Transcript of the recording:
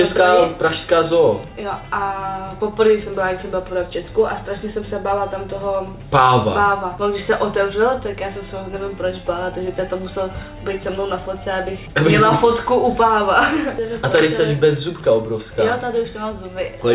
česká, Poprvé. pražská zoo. Jo, a poprvé jsem byla, jak jsem byla poprvé v Česku a strašně jsem se bála tam toho páva. páva. No, když se otevřel, tak já jsem se nevím proč bála, takže to musel být se mnou na fotce, abych měla fotku u páva. a tady jsi bez zubka obrovská. Jo, tady už to mám zuby.